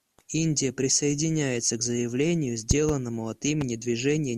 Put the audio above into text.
Индия присоединяется к заявлению, сделанному от имени Движения